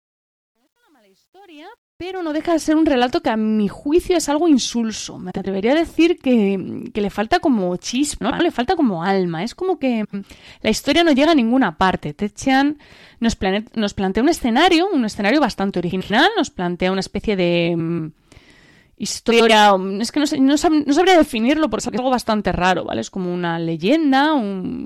Y no es una mala historia, pero no deja de ser un relato que a mi juicio es algo insulso. Me atrevería a decir que, le falta como chispa, ¿no? Le falta como alma. Es como que la historia no llega a ninguna parte. Ted nos, plantea un escenario, un escenario bastante original, nos plantea una especie de mm, historia, mm, es que no, sabría definirlo porque es algo bastante raro, ¿vale? Es como una leyenda,